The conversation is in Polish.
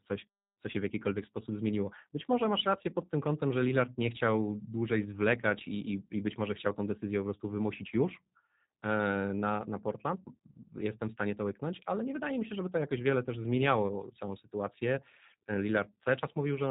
coś, co się w jakikolwiek sposób zmieniło. Być może masz rację pod tym kątem, że Lillard nie chciał dłużej zwlekać i, i, i być może chciał tą decyzję po prostu wymusić już, e, na, na Portland. Jestem w stanie to łyknąć, ale nie wydaje mi się, żeby to jakoś wiele też zmieniało całą sytuację. E, Lillard cały czas mówił, że